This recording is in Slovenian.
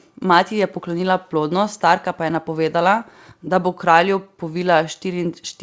Mati ji je poklonila plodnost, Starka pa je napovedala, da bo kralju povila štiriinštirideset